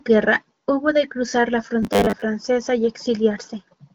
guerra hubo de cruzar la frontera francesa y exiliarse.